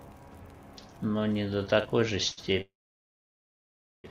Но не до такой же степени.